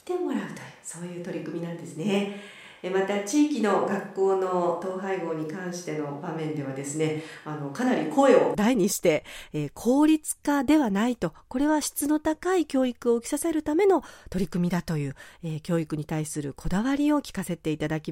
てもらうというそういう取り組みなんですねまた地域の学校の統廃合に関しての場面ではですねあのかなり声を大にして、えー、効率化ではないとこれは質の高い教育を受けさせるための取り組みだという、えー、教育に対するこだわりを聞かせていただき